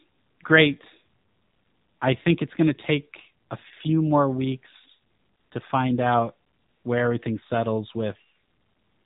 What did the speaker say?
great. I think it's going to take a few more weeks to find out where everything settles with